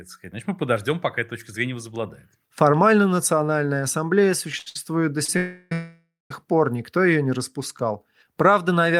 так сказать, значит, мы подождем, пока эта точка зрения возобладает. Формально Национальная Ассамблея существует до сих пор, никто ее не распускал. Правда, наверное,